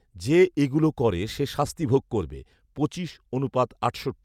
যে এগুলো করে সে শাস্তি ভোগ করবে পঁচিশ অনুপাত আটষট্টি